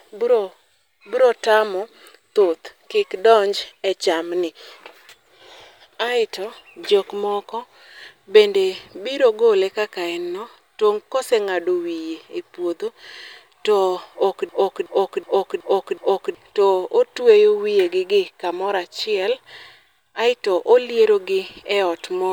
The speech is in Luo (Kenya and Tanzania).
biro biro tamo thuth kik donje e chamni. Aeto jokmoko bende biro gole kaka en no, tong' kose ng'ado wiye e puodho to okdine, to otweyo wiegigi kamoro achiel aeto olierogi eot